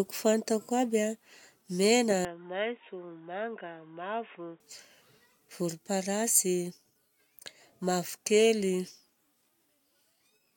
loko fantako aby an: mena, maintso, manga, mavo, voloparasy, dia mavokely.